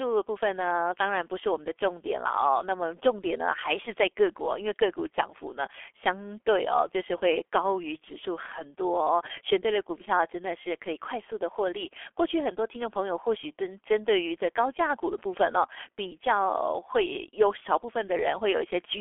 数的部分呢，当然不是我们的重点了哦。那么重点呢还是在个股，因为个股涨幅。呢，相对哦，就是会高于指数很多哦。选对了股票，真的是可以快速的获利。过去很多听众朋友，或许针针对于这高价股的部分哦，比较会有少部分的人会有一些距